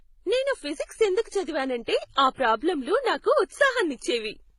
నేను ఫిజిక్స్ ఎందుకు చదివానంటే ఆ ప్రాబ్లంలు నాకు ఉత్సాహాన్నిచ్చేవి.